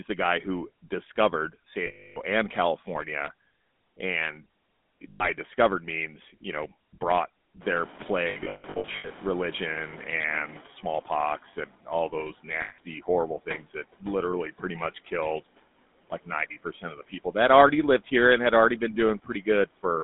the guy who discovered San and California, and discovered means you know brought their plague of bullshit religion and smallpox and all those nasty horrible things that literally pretty much killed like 90% of the people that already lived here and had already been doing pretty good for